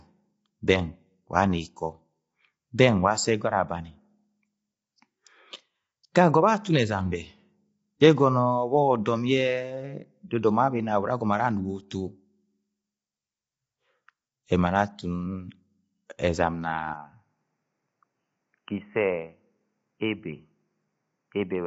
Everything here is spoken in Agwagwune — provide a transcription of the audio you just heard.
bẹng wa ana Ikọ, bẹng wa assẹ ẹgọt abani, ga agọbẹ atun ẹzam bẹ yẹ ẹgọnọ ọbọk ọdọm yẹ dodoma abẹ Ina bọrọ agọmọ ara anugo utu emo ara atun ezam na ga Ise ebe, ebe wa